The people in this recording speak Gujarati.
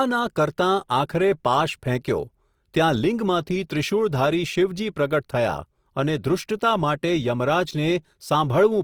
ના કરતાં આખરે પાશ ફેંક્યો, ત્યાં લિંગમાંથી ત્રિશૂળધારી શિવજી પ્રગટ થયા, અને ધૃષ્ટતા માટે યમરાજને સાંભળવું